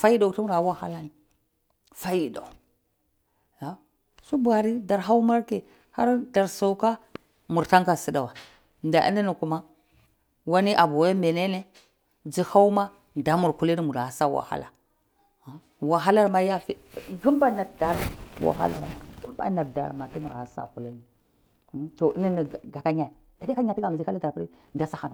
fa yidaw tuka wahala amma fa yidaw, su buhani dar haw mulki dar sauka kasa yidawta ininima wani abu ma menene zuhawma da murkadini mura sa wahala, to da sahaniwa.